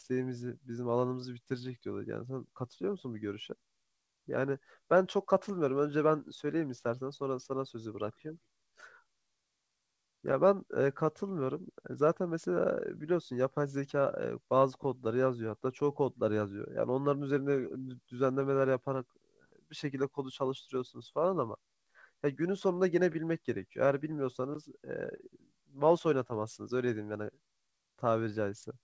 mesleğimizi, bizim alanımızı bitirecek diyorlar. Yani sen katılıyor musun bu görüşe? Yani ben çok katılmıyorum. Önce ben söyleyeyim istersen sonra sana sözü bırakayım. Ya ben e, katılmıyorum. E, Zaten mesela biliyorsun yapay zeka e, bazı kodları yazıyor hatta çoğu kodları yazıyor. Yani onların üzerine düzenlemeler yaparak bir şekilde kodu çalıştırıyorsunuz falan ama ya günün sonunda gene bilmek gerekiyor. Eğer bilmiyorsanız e, mouse oynatamazsınız. Öyle diyeyim yani tabiri caizse.